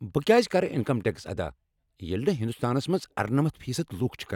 بہٕ کیٛاز کرٕ انکم ٹیکس ادا ییٚلہ نہٕ ہنٛدوستانس منٛز ارنٔمتھ فی صد لوک چھ